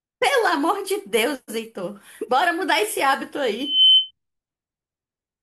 Pelo amor de Deus, Heitor. Bora mudar esse hábito aí.